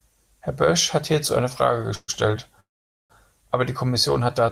Herr Bösch hat hierzu eine Frage gestellt, aber die Kommission hat dazu